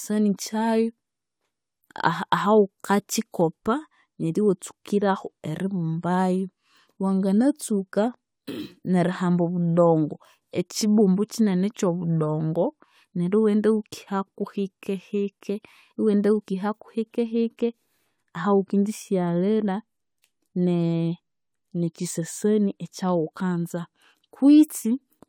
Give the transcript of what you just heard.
kyayu, aha- ahaghukakyikopa neryo iwatsukirahu eribumbayu. Wanginatsuka nerihamba obudongo, ekyibumbu kyinene ekyobudongo neryo iwaghenda ghukihaku hikehike iwaghenda ghukihaku hikehike ahaghukendisighalira ne- nekyisasani ekyaghukanza. Kwitsi